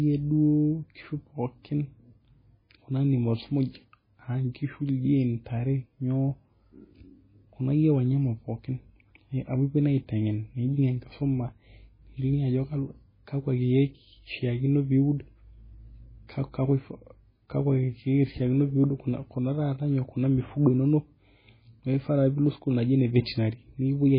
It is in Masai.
aankishu, ldian, ntare nyoo nekipoi aitengennikiliki ajo kakwa kiek ishaakino piud kuna mifugo neaku kishaakino pilo sukul e veterinary nikipuoi